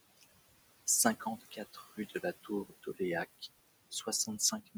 cinquante-quatre rue de la Tour d'Oléac, soixante-cinq